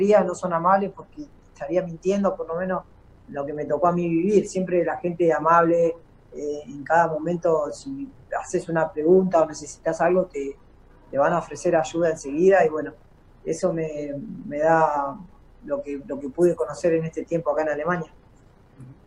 fría, no son amables porque estaría mintiendo, por lo menos lo que me tocó a mí vivir. Siempre la gente amable, eh, en cada momento, si haces una pregunta o necesitas algo, te, te, van a ofrecer ayuda enseguida y bueno, eso me, me da lo que, lo que pude conocer en este tiempo acá en Alemania